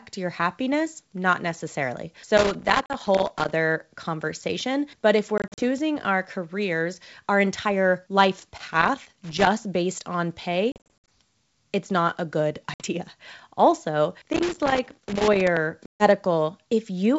your happiness? Not necessarily. So that's a whole other conversation. But if we're choosing our careers, our entire life path just based on pay, it's not a good idea. Also, things like lawyer, medical, if you